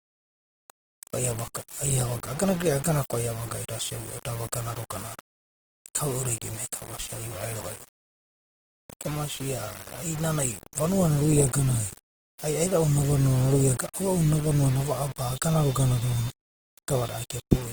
noku ai ava gai agana gerea agana ko ai ava gaidono asia veo da vagana do gana do ai kau’u da a gemekau asia ai vaero vairo. Ai kamasia ai inana aruia agana ai, aida’una ena vanua na aruie ai aua’una ena vanua na aruia ai aua’una ena vanua na ai ava aba’a agando gano do aonanai koada a’adada gepuru